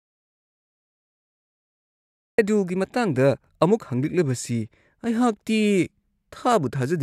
ꯁꯦꯗꯨꯜꯒꯤ ꯃꯇꯥꯡꯗ ꯑꯃꯨꯛ ꯍꯪꯂꯛꯂꯤꯕꯁꯤ ꯑꯩꯍꯥꯛꯇꯤ ꯊꯥꯕꯨ-ꯊꯥꯖꯗꯦꯅꯦ